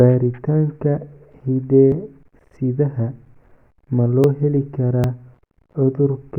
Baaritaanka hidde-sidaha ma loo heli karaa cudurka